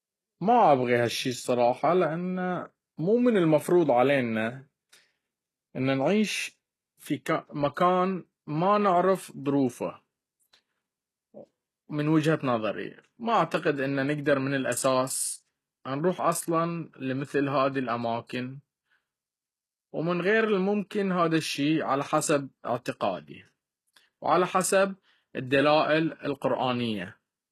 ما أبغي هالشي الصراحة لأنه مو من المفروض علينا انه نعيش في مكان ما نعرف ظروفه ومن وجهة نظري ما أعتقد انه نقدر من الأساس نروح اصلا لمثل هذي الاماكن ومن غير الممكن هدا الشي على حسب اعتقادي وعلى حسب الدلائل القرأنية.